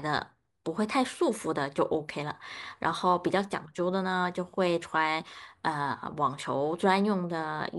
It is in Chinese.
的，不会太束缚的就 OK 了。然后比较讲究的呢，就会穿呃网球专用的